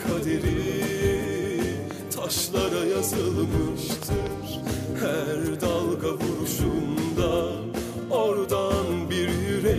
kaderi Taşlara yazılmıştır Her dalga vuruşunda Oradan bir yürek